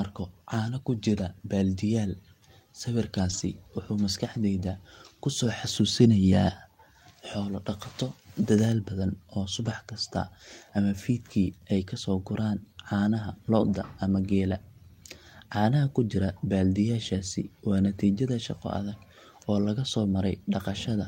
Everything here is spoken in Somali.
arko caano ku jira baaldiyaal sawirkaasi wuxuu maskaxdayda ku soo xasuusinayaa xoolo dhaqato dadaal badan oo subax kasta ama fiidkii ay kasoo guraan caanaha lo’da ama geela. Caanaha ku jira baaldiyaashaasi waa natiijada shaqo adag oo laga soo maray dhaqashada,